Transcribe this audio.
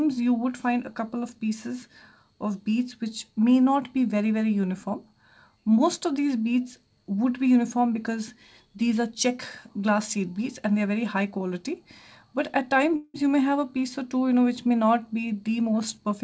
you would find a couple of pieces of beads which may not be very very uniform. Most of these beads would be uniform because these are Czech glass seed beads and they are very high quality but at times you may have a piece or two you know which may not be the most perfect